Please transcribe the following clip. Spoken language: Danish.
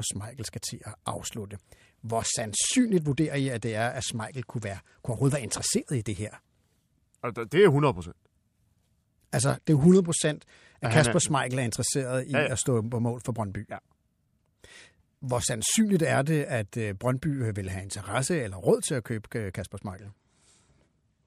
Schmeichel skal til at afslutte. Hvor sandsynligt vurderer I, at det er, at Schmeichel kunne, være, kunne overhovedet være interesseret i det her? Det er 100 procent. Altså, det er 100 procent, at Kasper er... Schmeichel er interesseret i ja, ja. at stå på mål for Brøndby. Ja. Hvor sandsynligt er det, at øh, Brøndby øh, vil have interesse eller råd til at købe øh, Kasper Smeichel?